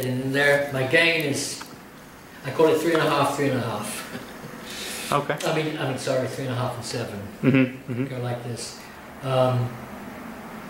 in there. My gain is, I call it three and a half, three and a half. Okay. I mean, I mean, sorry, three and a half and 7 mm -hmm. Mm -hmm. Go like this. Um,